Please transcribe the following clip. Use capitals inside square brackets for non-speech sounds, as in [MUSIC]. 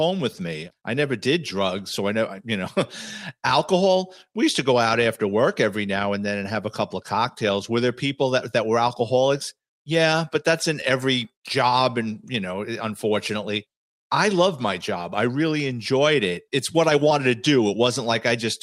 home with me. I never did drugs. So I know, you know, [LAUGHS] alcohol. We used to go out after work every now and then and have a couple of cocktails. Were there people that, that were alcoholics? Yeah, but that's in every job. And, you know, unfortunately, I love my job. I really enjoyed it. It's what I wanted to do. It wasn't like I just